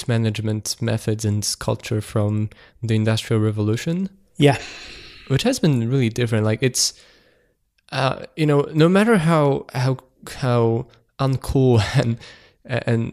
management methods and culture from the industrial revolution. Yeah, which has been really different. Like it's uh, you know no matter how how how uncool and and